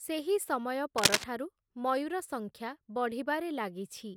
ସେହି ସମୟ ପରଠାରୁ, ମୟୂର ସଂଖ୍ୟା ବଢ଼ିବାରେ ଲାଗିଛି ।